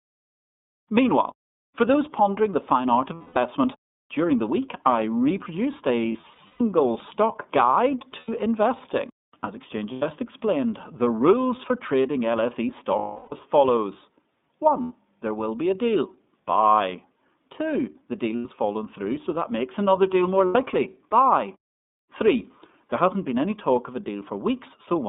Meanwhile, for those pondering the fine art of investment, during the week I reproduced a single stock guide to investing. As Exchange Invest explained, the rules for trading LSE stock as follows 1. There will be a deal. Buy. 2. The deal has fallen through, so that makes another deal more likely. Buy. 3. There hasn't been any talk of a deal for weeks, so one